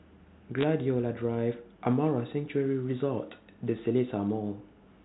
Gladiola Drive Amara Sanctuary Resort The Seletar Mall